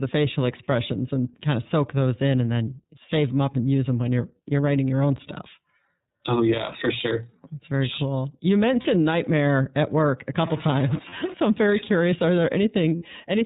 the facial expressions and kind of soak those in, and then save them up and use them when you're you're writing your own stuff. Oh yeah, for sure. That's very cool. You mentioned nightmare at work a couple times, so I'm very curious. Are there anything any